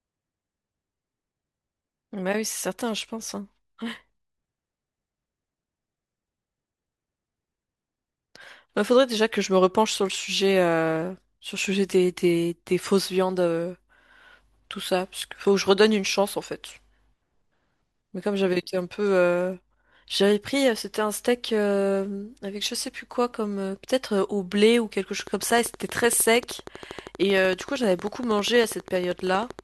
Bah oui, c'est certain, je pense. hein. Il faudrait déjà que je me repenche sur le sujet, euh, sur le sujet des, des, des fausses viandes, euh, tout ça, parce qu'il faut que je redonne une chance en fait. Mais comme j'avais été un peu, euh, j'avais pris, euh, c'était un steak euh, avec je sais plus quoi, comme euh, peut-être euh, au blé ou quelque chose comme ça, et c'était très sec. Et euh, du coup, j'en avais beaucoup mangé à cette période-là,